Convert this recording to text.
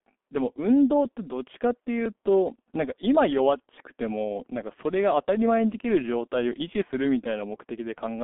でも運動ってどっちかっていうと、なんか今弱っちくても、なんかそれが当たり前にできる状態を維持するみたいな目的で考